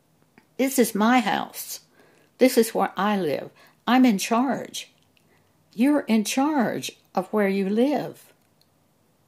This is my house. This is where I live. I'm in charge. You're in charge of where you live,